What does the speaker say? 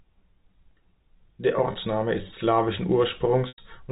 Der Ortsname ist slawischen Ursprungs und